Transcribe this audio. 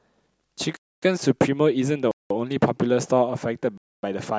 Chicken Supremo isn't the only popular stall affected by the